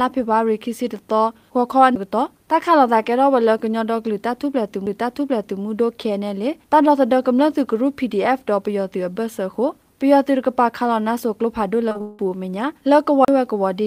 ာဖေဘာရီခိစီတတော်ခေါ်ခေါ်ကတော့တခါလာတာကဲတော့ဘလကညတော့ကလူတထုပလက်သူမူဒိုခဲနဲ့လေတတော်တတော်ကမလသူဂရု PDF တော့ပျော်သူဘဆခိုပျော်သူကပါခါလာနာဆိုကလဖာဒိုလဝေပူမညာလကဝဝကဝဒေ